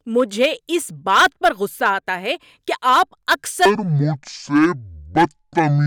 مجھے اس بات پر غصہ آتا ہے کہ آپ اکثر مجھ سے بدتمیزی